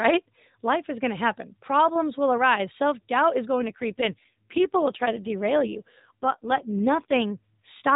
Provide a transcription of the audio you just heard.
right? Life is going to happen. Problems will arise. Self doubt is going to creep in. People will try to derail you, but let nothing stop